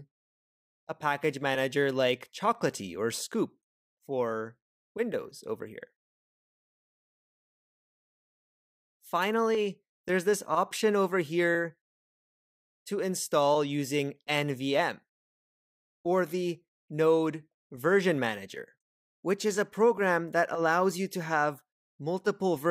a package manager like Chocolatey or Scoop for Windows over here. Finally, there's this option over here to install using NVM or the Node Version Manager, which is a program that allows you to have multiple